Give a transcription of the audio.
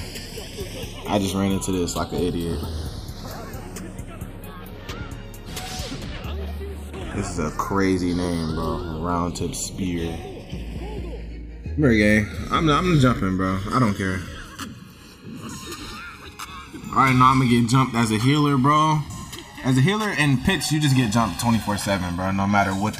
I just ran into this like an idiot. This is a crazy name, bro. Round tip spear. here, gang. I'm I'm jumping, bro. I don't care. All right, now I'm gonna get jumped as a healer, bro. As a healer in pits, you just get jumped 24-7, bro. No matter what the